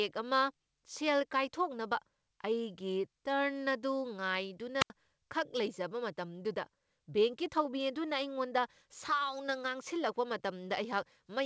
check ꯑꯃ ꯁꯦꯜ ꯀꯥꯏꯊꯣꯛꯅꯕ ꯑꯩꯒꯤ ꯇꯔꯟ ꯑꯗꯨ ꯉꯥꯏꯗꯨꯅꯈꯛ ꯂꯩꯖꯕ ꯃꯇꯝꯗꯨꯗ ꯕꯦꯡꯛꯀꯤ ꯊꯧꯃꯤ ꯑꯗꯨꯅ ꯑꯩꯉꯣꯟꯗ ꯁꯥꯎꯅ ꯉꯥꯡꯁꯤꯜꯂꯛꯄ ꯃꯇꯝꯗ ꯑꯩꯍꯥꯛ ꯃꯩ